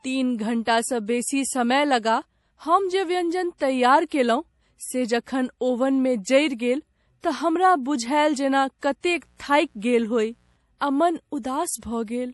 तीन घण्टासँ बेसी समय लगा हम जे व्यञ्जन तैयार कयलहुँ से जखन ओवनमे जरि गेल तँ हमरा बुझायल जेना कतेक थाकि गेल होइ आ मन उदास भऽ गेल।